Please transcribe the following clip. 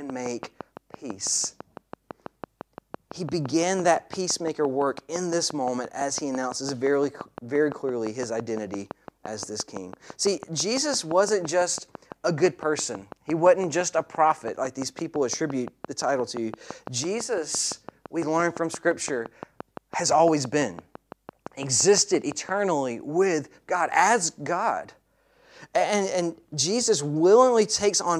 and make peace he began that peacemaker work in this moment as he announces very, very clearly his identity as this king. See, Jesus wasn't just a good person, he wasn't just a prophet like these people attribute the title to. Jesus, we learn from Scripture, has always been, existed eternally with God, as God. And, and Jesus willingly takes on